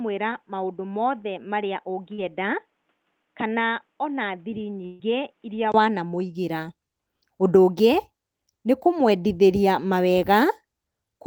maũndũ mothe marĩa ũngĩenda, kana ona thiri nyingĩ iria wanamũigĩra. Ũndũ ũngĩ nĩ kũmwendithĩria mawega